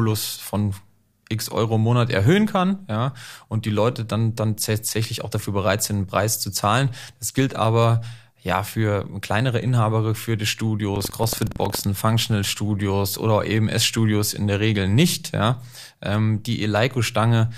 Obolus von x Euro im Monat erhöhen kann, ja, und die Leute dann, dann tatsächlich auch dafür bereit sind, einen Preis zu zahlen. Das gilt aber ja, für kleinere Inhaber geführte Studios, Crossfit-Boxen, Functional-Studios oder EMS-Studios in der Regel nicht. Ja. Ähm, die Eleiko-Stange